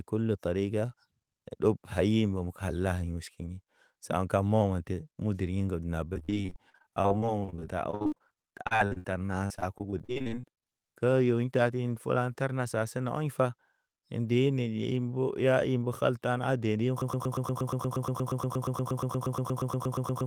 kulu tariga. Ɗob hayimbom kala in muʃ kine, swakan mɔhonte muderi ŋgew na ba ti. Aw mɔŋgɔge daho, te alen tar na sa kugu ɗinen, ke yoyin tatin fula tarna sa sene ɔɲ fa. In nde ne in mbo ya inmbo kalta, tana a deni